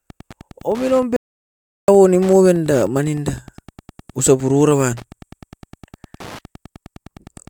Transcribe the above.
ominom pep, dareu nimua oinda manin da, osau puroura wan.